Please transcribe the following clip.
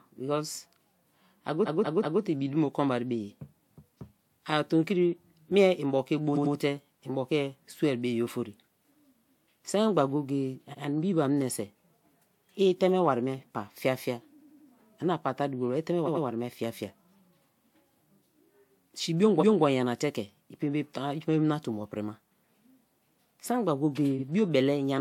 because a go te i bi dumo kon bari bei ye, tomi kri mei mbo ke bu te ke so-a bei ye ofori; saki memgba go-go-ye ani biba mienise i te me wari me pa fia fia ani a pa tari duko bia, i teme wari me fia fia, shei biogbon nyana te ke bembe i bembe ma tomi prima; saki me ngba go-go-e biobele nyana